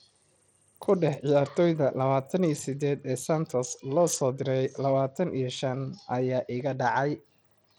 "Ka dhex ciyaartoyda lawatan iyo sideed ee Santos loo soo diray, lawatan iyo shan ayaa iga dhacay."